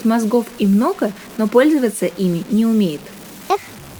мозгов и много, но пользоваться ими не умеет. Эх,